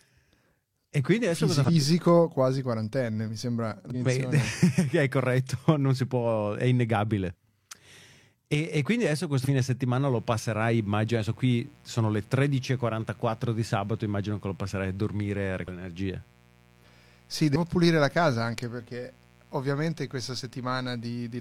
E quindi adesso fisico, Fisico quasi quarantenne, mi sembra la definizione. Beh, è corretto, non si può, è innegabile. E, e, quindi adesso questo fine settimana lo passerai, immagino, adesso qui sono le 13.44 di sabato, immagino che lo passerai a dormire, a l'energia. Sì, devo pulire la casa anche perché ovviamente questa settimana di, di